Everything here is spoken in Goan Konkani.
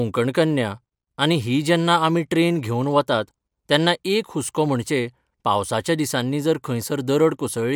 कोंकण कन्या, आनी ही जेन्ना आमी ट्रॅन घेवन वतात तेन्ना एक हुस्को म्हणचे पावसाच्या दिसांनी जर खंयसर दरड कोसळ्ळी